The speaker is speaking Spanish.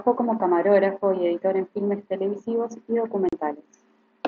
como camarógrafo y editor en filmes televisivos y documentales.